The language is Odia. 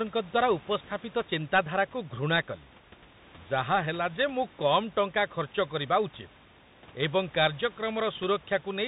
ଦ୍ୱାରା ଉପସ୍ଥାପିତ ଚିନ୍ତାଧାରାକୁ ଘୃଣା କଲି, ଯାହାହେଲା ଯେ ମୁଁ କମ୍ ଟଙ୍କା ଖର୍ଚ୍ଚ କରିବା ଉଚିତ, ଏବଂ କାର୍ଯ୍ୟକ୍ରମର ସୁରକ୍ଷାକୁ